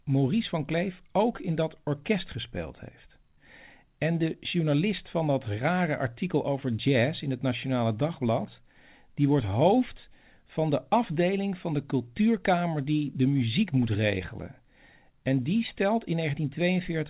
Maurice van Kleef ook in dat orkest gespeeld heeft. En de journalist van dat rare artikel over jazz in het Nationale Dagblad, die wordt hoofd van de afdeling van de cultuurkamer die de muziek moet regelen. En die stelt in 1942